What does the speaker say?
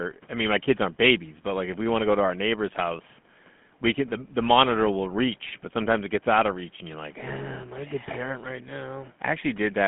I mean, my kids aren't babies, but like if we want to go to our neighbor's house, we can the, the monitor will reach, but sometimes it gets out of reach, and you're like, eh, "Am I a good parent right now?" I actually did that